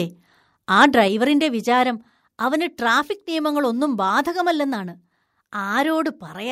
ആ ഡ്രൈവറിന്റെ വിചാരം അവന് ട്രാഫിക്ക് നിയമങ്ങളൊന്നും ബാധകമല്ലെന്നാണ്, ആരോട് പറയാന്‍